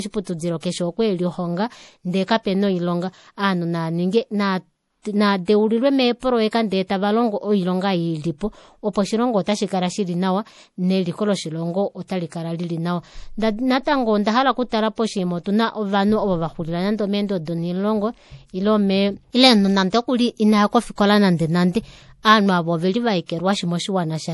koshiputudilo keshe oko elihonga ndee kapana oilonga ovanhu navaninge na- na naadeulilwe meepoloyeka ndee tava longo oilonga ei ilipo opo oshilongo otashikala shili nawa neliko loshilongo ota likala lili nawa nda natango ondahala okutala poshiima otuna ovanhu ovo vaxulila nande omeendodo onimulongo ile omee ile omunhu inaya kofikola nande nande aanhu aava oveli vaekelwashi moshiwana